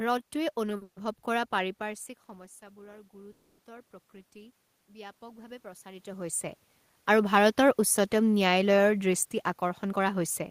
হ্ৰদটোৱে অনুভৱ কৰা পাৰিপাৰ্শ্বিক সমস্যাবোৰৰ গুৰুতৰ প্ৰকৃতি ব্যাপকভাৱে প্ৰচাৰিত হৈছে আৰু ভাৰতৰ উচ্চতম ন্যায়ালয়ৰ দৃষ্টি আকৰ্ষণ কৰা হৈছে।